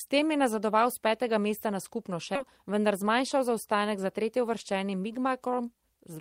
tem je nazadoval s petega mesta na skupno vendar zmanjšal zaostanek za tretjeuvrščenim Bigmarkom z